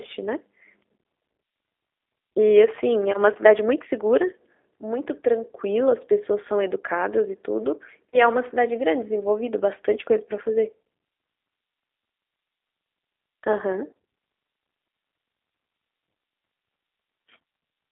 né? E assim, é uma cidade muito segura, muito tranquila, as pessoas são educadas e tudo, é uma cidade grande, desenvolvida, bastante coisa pra fazer. Aham.